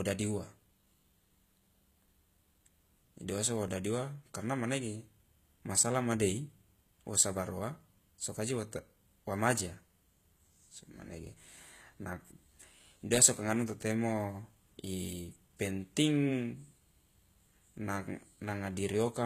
dadi ua, doa so dadi ua? Karena manege ma salah madei wo sabar ua so ka je wa t- wa maja sugmanege, nak idoa so ka ngano to temo i penting nang nanga diri oka